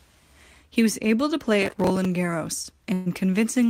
He was able to play at Roland Garros and convincingly